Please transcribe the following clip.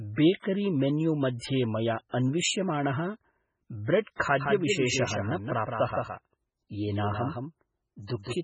बेकरीमेन्यूमध्ये मया अन्विष्यमाणः ब्रेड्खाद्यविशेषः न प्राप्तः, येनाहं दुःखितः